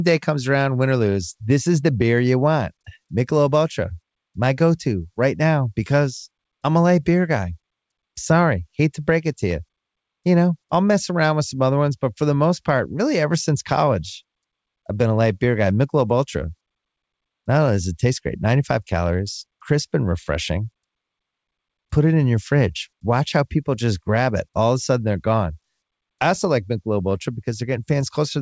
day comes around, win or lose, this is the beer you want. Michelob Ultra, my go-to right now because I'm a light beer guy. Sorry, hate to break it to you. You know, I'll mess around with some other ones, but for the most part, really ever since college, I've been a light beer guy. Michelob Ultra. Not only does it taste great, 95 calories, crisp and refreshing. Put it in your fridge. Watch how people just grab it. All of a sudden, they're gone. I also like Michelob Ultra because they're getting fans closer to